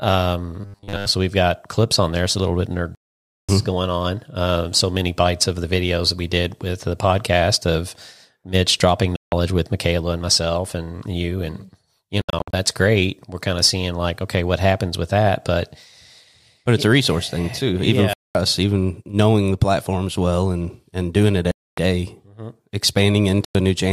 Um, you know, so we've got clips on there. So a little bit nerd mm-hmm. going on. Um, so many bites of the videos that we did with the podcast of Mitch dropping knowledge with Michaela and myself and you. And, you know, that's great. We're kind of seeing like, okay, what happens with that? But, but it's a resource thing too, even yeah. us, even knowing the platforms well and, and doing it day expanding into a new